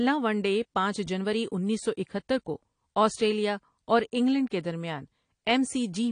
پہلا one day پانچ جنوری انیس سو اکہتر کو آسٹریلیا اور انگلینڈ کے درمیان ایم سی جی